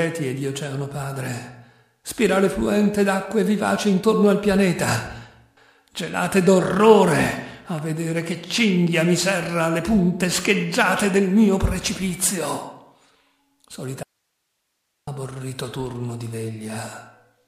teti e di oceano padre, spirale fluente d'acque vivaci intorno al pianeta, gelate d'orrore a vedere che cinghia mi serra le punte scheggiate del mio precipizio. Solitario, aborrito turno di veglia,